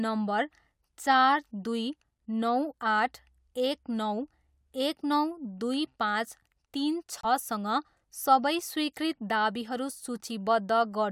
number चार दुई नौ आठ एक नौ एक नौ दुई पाँच तिन छसँग सबै स्वीकृत दावीहरू सूचीबद्ध